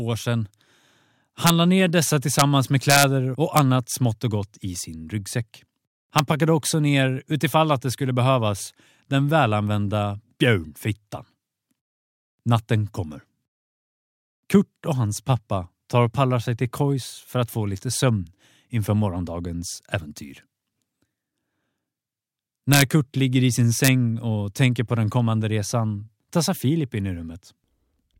år sedan. Han la ner dessa tillsammans med kläder och annat smått och gott i sin ryggsäck. Han packade också ner, utifall att det skulle behövas, den välanvända björnfittan. Natten kommer. Kurt och hans pappa tar och pallar sig till kojs för att få lite sömn inför morgondagens äventyr. När Kurt ligger i sin säng och tänker på den kommande resan tassar Filip in i rummet.